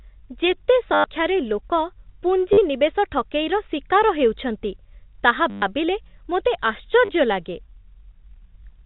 ଯେତେ ସଂଖ୍ୟାରେ ଲୋକ ପୁଞ୍ଜି ନିବେଶ ଠକେଇର ଶିକାର ହେଉଛନ୍ତି, ତାହା ଭାବିଲେ ମୋତେ ଆଶ୍ଚର୍ଯ୍ୟ ଲାଗେ।